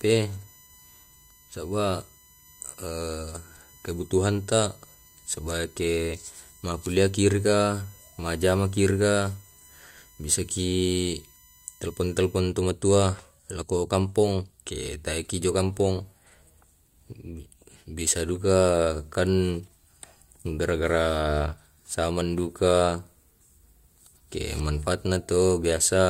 saba eh kebutuhanta sebage makkulliahki raka, majjamaki raka, bisaki telpon telpon tu matua lao to ku kampong ke tae ki jo kampong. Bisa duka kan gara gara saman duka ke manfaatna to biasa,